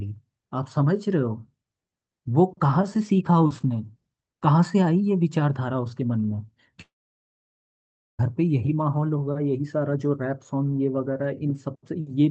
आप समझ रहे हो वो कहाँ से सीखा उसने कहाँ से आई ये विचारधारा उसके मन में घर पे यही माहौल होगा यही सारा जो रैप सॉन्ग ये वगैरह इन सब से ये